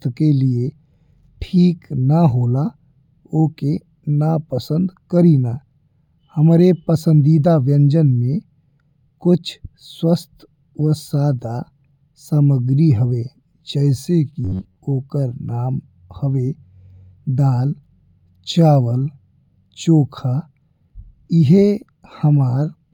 के लिए ठीक ना होला। ओ के ना पसंद करीना हमरे पसंदीदा व्यंजन में कुछ स्वस्थ वा साधा सामग्री हवे जैसे कि ओकरे नाम हवे दाल, चावल, चोखा। एह हमार